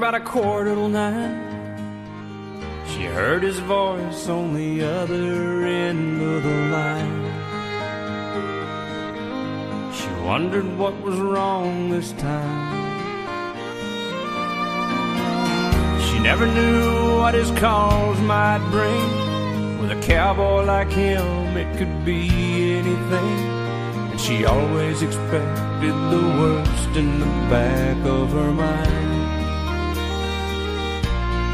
about a quarter to nine. She heard his voice on the other end of the line. She wondered what was wrong this time. She never knew what his calls might bring. With a cowboy like him, it could be anything. And she always expected the worst in the back of her mind.